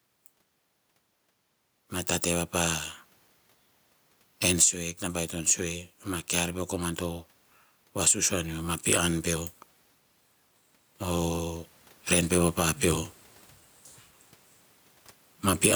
ma tate vapa en sue. Hikta baiton sue. Ma kear peo koman to vasus o aneo, ma pi'an peo. O, ren pe popa peo. Ma pi'an